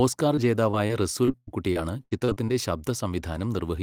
Oscar ജേതാവായ റസൂൽ പൂക്കുട്ടിയാണ് ചിത്രത്തിൻ്റെ ശബ്ദസംവിധാനം